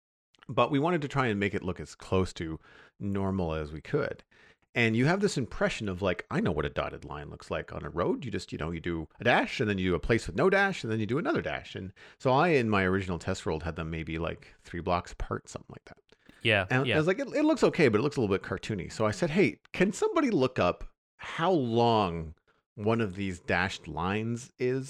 But we wanted to try and make it look as close to normal as we could. And you have this impression of like, I know what a dotted line looks like on a road. You just, you know, you do a dash and then you do a place with no dash and then you do another dash. And so I, in my original test world, had them maybe like three blocks apart, something like that. Yeah. And yeah. I was like, it, it looks okay, but it looks a little bit cartoony. So I said, hey, can somebody look up how long one of these dashed lines is